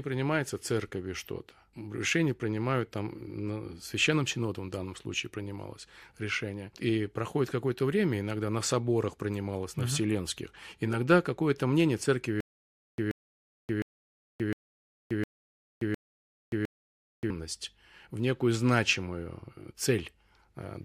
принимается церковью что-то. Решение принимают там, священным синодом в данном случае принималось решение. И проходит какое-то время, иногда на соборах принималось, на uh-huh. вселенских. Иногда какое-то мнение церковью, ценность, в некую значимую цель Э,